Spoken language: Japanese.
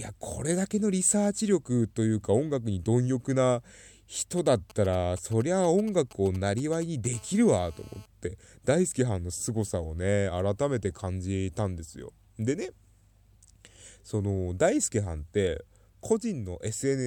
や、これだけのリサーチ力というか音楽に貪欲な人だったら、そりゃ音楽をなりわいにできるわ、と思って、大輔班の凄さをね、改めて感じたんですよ。でね、その、大班って、個人の SNS